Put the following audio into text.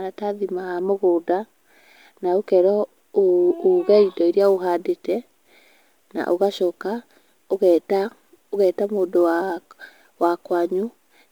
maratathi ma mũgũnda na ũkerwo ũge indo irĩa ũhandĩte, na ũgacoka ũgeta mũndũ wa kwanyu,